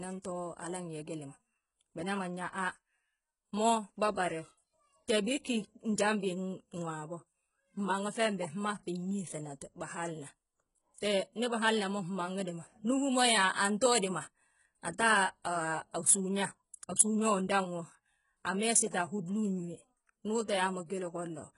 binan to hala yegili ma, binaman yaa: Ha mo bâbarew, te bii ggí njan biinwaabo, fmmangi fembe fmaafi binyíiŧinate, bihala. Te ndi bihalna mo fmmangi di ma, ndu ugí mo yaa antoodi ma, ato a súuña, a súuña undaŋ, ameesita a húbli uñuwe. Ndu uto yaa mo gwili gollo,